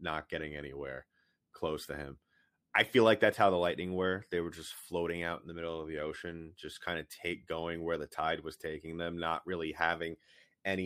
not getting anywhere close to him. I feel like that's how the Lightning were. They were just floating out in the middle of the ocean, just kind of take going where the tide was taking them, not really having any